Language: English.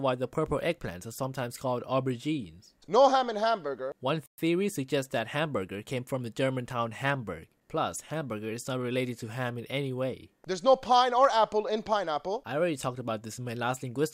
why the purple eggplants are sometimes called aubergines. No ham in hamburger. One theory suggests that hamburger came from the German town Hamburg, Plus, hamburger is not related to ham in any way. There's no pine or apple in pineapple. I already talked about this in my last linguistic